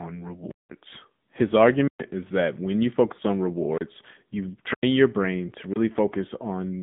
on rewards. His argument is that when you focus on rewards, you train your brain to really focus on